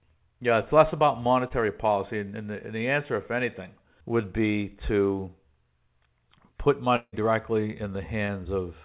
Yeah, it's less about monetary policy. And, and, the, and the answer, if anything, would be to put money directly in the hands of